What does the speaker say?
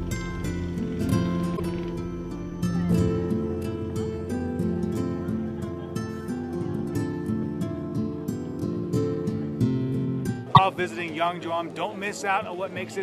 While visiting Younjuam, don't miss out on what makes this